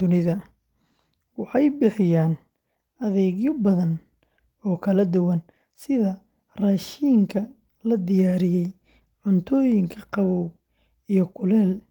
dunida, waxay bixiyaan adeegyo badan oo kala duwan sida raashinka la diyaariyey, cuntooyinka qabow iyo kulul,